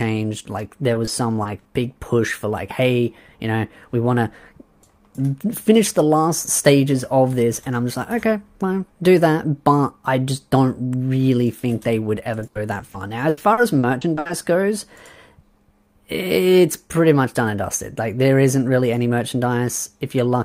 changed. Like there was some like big push for like, hey, you know, we want to finish the last stages of this and I'm just like okay fine do that but I just don't really think they would ever go that far now as far as merchandise goes it's pretty much done and dusted. Like there isn't really any merchandise. If you're lucky,